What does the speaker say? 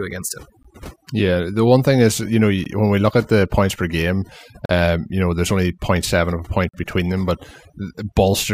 against him. Yeah, the one thing is, you know, when we look at the points per game, um, you know, there's only 0.7 of a point between them, but bolstered